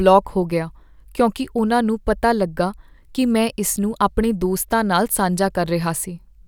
Block ਹੋ ਗਿਆ ਕਿਉਂਕਿ ਉਹਨਾਂ ਨੂੰ ਪਤਾ ਲੱਗਾ ਕੀ ਮੈਂ ਇਸਨੂੰ ਆਪਣੇ ਦੋਸਤਾਂ ਨਾਲ ਸਾਂਝਾ ਕਰ ਰਿਹਾ ਸੀ।